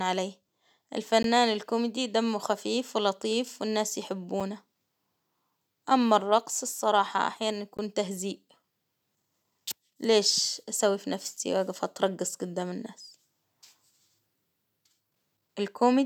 علي، الفنان الكوميدي دمه خفيف ولطيف والناس يحبونه، أما الرقص الصراحة أحيانا يكون تهزيء، ليش أسوي في نفسي أقف أترقص قدام الناس الكوميدي